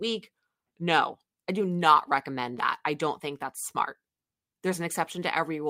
week." No. I do not recommend that. I don't think that's smart. There's an exception to every